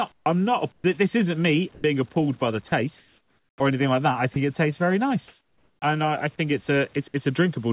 not. I'm not. This isn't me being appalled by the taste or anything like that. I think it tastes very nice, and I, I think it's a it's it's a drinkable